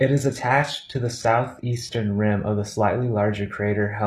It is attached to the southeastern rim of the slightly larger crater